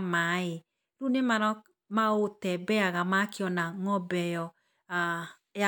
maaĩ. Rĩu nĩmagũtembeaga makĩona ng'ombe ĩyo